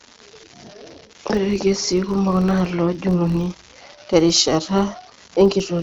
Ore irkesii kumok naa iloojung'uni terishata enkitoria